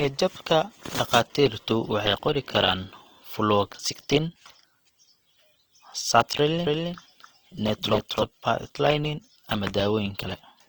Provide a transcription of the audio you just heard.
Niyad-jabka, dhakhaatiirtu waxay qori karaan fluoxetine, sertraline, nortriptyline, ama daawooyin kale.